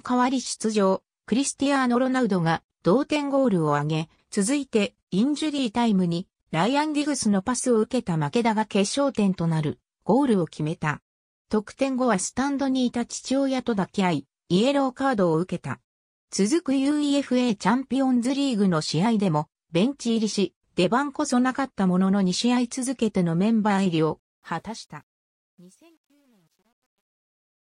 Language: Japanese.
代わり出場、クリスティアーノ・ロナウドが同点ゴールを挙げ、続いてインジュリータイムにライアン・ギグスのパスを受けた負けだが決勝点となるゴールを決めた。得点後はスタンドにいた父親と抱き合い、イエローカードを受けた。続く UEFA チャンピオンズリーグの試合でも、ベンチ入りし、出番こそなかったものの2試合続けてのメンバー入りを果たした。2009年4月11日